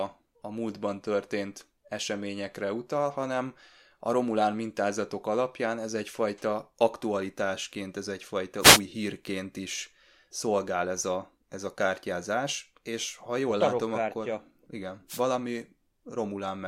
a múltban történt eseményekre utal, hanem a romulán mintázatok alapján ez egyfajta aktualitásként, ez egyfajta új hírként is szolgál ez a, ez a kártyázás, és ha jól Tarok látom, kártya. akkor igen, valami romulán